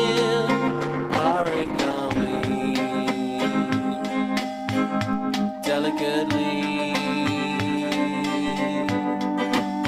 origami delicately.